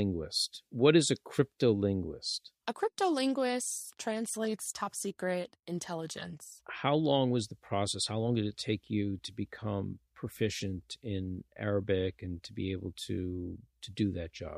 What is a cryptolinguist? A cryptolinguist translates top secret intelligence. How long was the process? How long did it take you to become proficient in Arabic and to be able to to do that job.